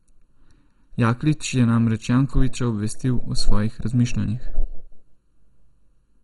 Jaklič je namreč Jankovića obvestil o svojih razmišljanih.